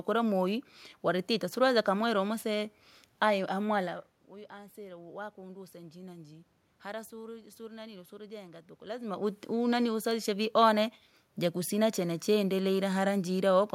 kura moywei, waritite suiriweza kumuwira wamuseye, ayi amu mwamwala uyu aseya wakundusa njiyi na njiyi, hara suiri suire naniluu suirijenga tuku. Lazima uti- unanii usihishe vii one, jakusina chene chendeleyire hara njira,